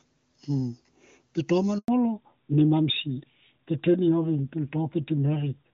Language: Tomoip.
Ke toma nolo ne mam sie ke teni o veng pel to ke ti mrarek